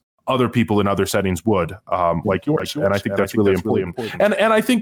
other people in other settings would, um, hmm. like yours. And I think that's really important. And and I think